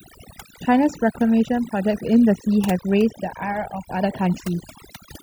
China's reclamation projects in the sea have raised the ire of other countries